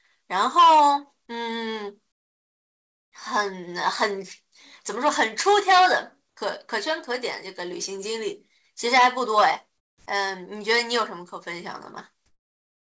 然后嗯，很很怎么说很出挑的可可圈可点的这个旅行经历，其实还不多哎。嗯，你觉得你有什么可分享的吗